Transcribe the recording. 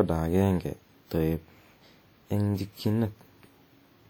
agenge teeb en chikyinet